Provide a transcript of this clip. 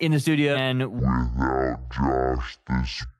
in the studio again without Josh this week.